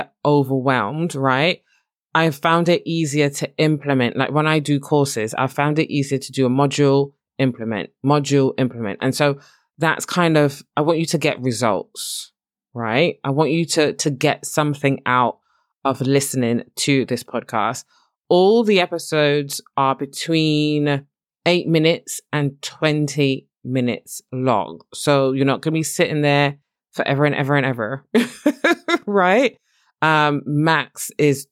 overwhelmed, right? I have found it easier to implement. Like when I do courses, I found it easier to do a module, implement, module, implement. And so that's kind of I want you to get results, right? I want you to to get something out of listening to this podcast. All the episodes are between 8 minutes and 20 minutes long. So you're not going to be sitting there forever and ever and ever. right? Um, max is